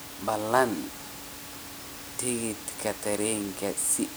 ballan tigidh tareen si